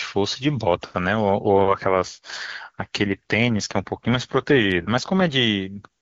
fosse de bota, né? Ou, ou aquelas, aquele tênis que é um pouquinho mais protegido. Mas como é de,